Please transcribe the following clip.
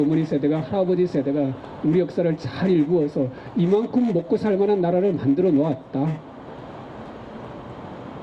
어머니 세대가 할아버지 세대가 우리 역사를 잘 일구어서 이만큼 먹고 살 만한 나라를 만들어 놓았다.